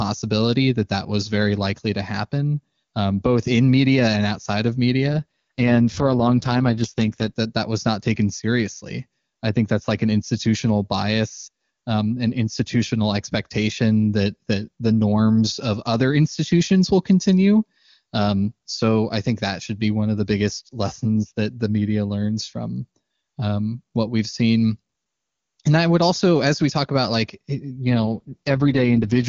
possibility that that was very likely to happen um, both in media and outside of media and for a long time, I just think that that, that was not taken seriously. I think that's like an institutional bias, um, an institutional expectation that that the norms of other institutions will continue. Um, so I think that should be one of the biggest lessons that the media learns from um, what we've seen. And I would also, as we talk about like you know everyday individuals